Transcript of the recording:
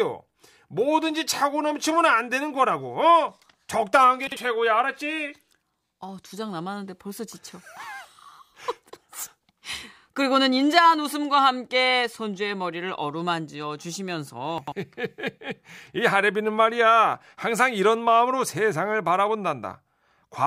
뭐든지 차고 넘치면 안 되는 거라고. 어? 적당한 게 최고야. 알았지? 어, 두장 남았는데 벌써 지쳐. 그리고는 인자한 웃음과 함께 손주의 머리를 어루만지어 주시면서 이하래비는 말이야 항상 이런 마음으로 세상을 바라본단다.